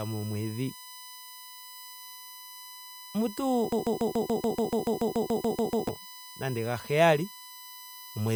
momwedhi. mutu nenge gaheyali. omwedhi